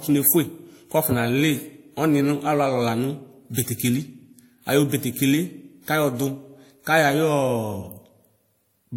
nefʋe kʋ wafɔ nali ɔni nʋ alʋ alɔ lanʋ betekeli ayʋ betekelie kayɔ dʋ kayɔ ayʋɔ